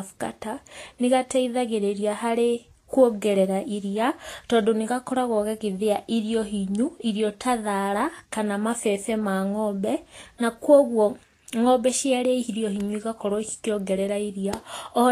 cutter, nĩ gateithagĩrĩria harĩ kwongerera iriia, tondũ nĩ gakoragwo gagĩthĩa irio hinyu, irio ta thaara kana mabebe ma ng'ombe, na kwoguo ng'ombe ciarĩa irio hinyu cigakorwo cikĩongerera iriia, oho